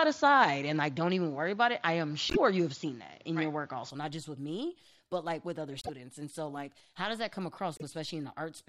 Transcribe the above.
aside and like don't even worry about it. I am sure you have seen that in right. your work also, not just with me, but like with other students. And so like how does that come across especially in the art